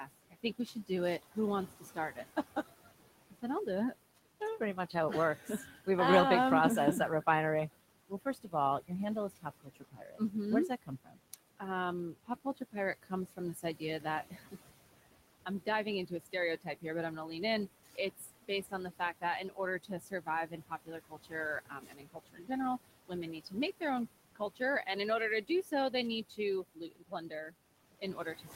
I think we should do it. Who wants to start it?" I said, "I'll do it." That's pretty much how it works. We have a real um, big process at Refinery. Well, first of all, your handle is Pop Culture Pirate. Mm-hmm. Where does that come from? Um, Pop Culture Pirate comes from this idea that I'm diving into a stereotype here, but I'm going to lean in. It's based on the fact that in order to survive in popular culture um, and in culture in general, women need to make their own culture. And in order to do so, they need to loot and plunder in order to survive.